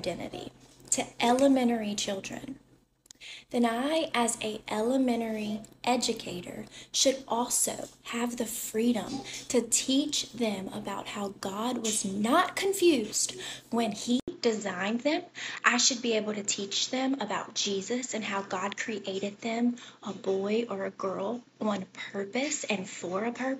identity to elementary children, then I, as a elementary educator, should also have the freedom to teach them about how God was not confused when He designed them. I should be able to teach them about Jesus and how God created them a boy or a girl on purpose and for a